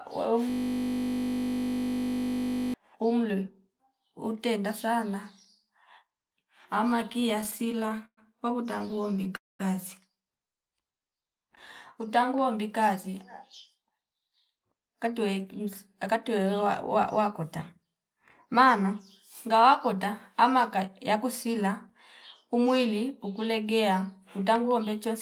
waweuze umlo utenda sana ama ki hasila pako utango wombi kazi. Utangu woombi kazi katuye msi akutuye wewe wa- wa- wakota maana ngawa kota amaka yakusila umwili uku legea utangu wombecho